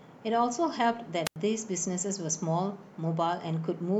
IT also helped that these businesses were small mobile and could move